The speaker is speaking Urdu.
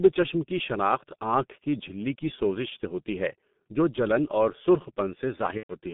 چشم کی شناخت آنکھ کی جھلی کی سوزش سے ہوتی ہے، جو جلن اور سرخ پن سے ظاہر ہوتی